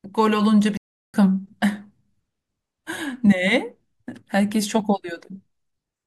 gol olunca takım. Ne? Herkes şok oluyordu.